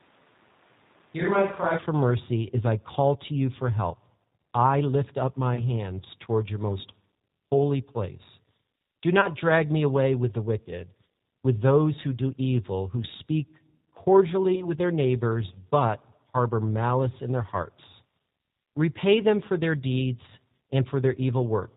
Hear my cry for mercy as I call to you for help. I lift up my hands toward your most holy place. Do not drag me away with the wicked, with those who do evil, who speak cordially with their neighbors, but harbor malice in their hearts. Repay them for their deeds and for their evil work.